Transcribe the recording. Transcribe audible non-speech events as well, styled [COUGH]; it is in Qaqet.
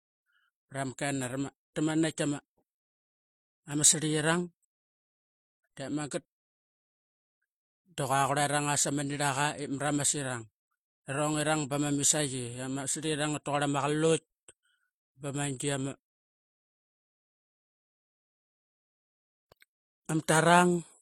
marama kena tamanat tama srikirang dep magat da qua qure ranga sama niraqa ip maramas iring irong ba mamisaqi i ama srinking ip taquar ama qarliut bamagi ama [NOISE] tarang